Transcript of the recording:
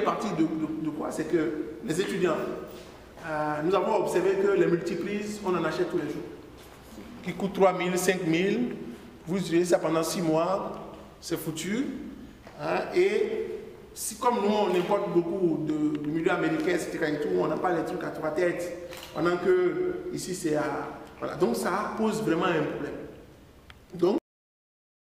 partie de, quoi C'est que les étudiants, euh, nous avons observé que les multiprises, on en achète tous les jours. Qui coûtent 3 000, 5 000. Vous utilisez ça pendant 6 mois, c'est foutu. Hein, et si comme nous, on importe beaucoup de, du milieu américain, etc. Et tout, on n'a pas les trucs à trois têtes, pendant que ici, c'est à... Voilà. Donc, ça pose vraiment un problème. Donc,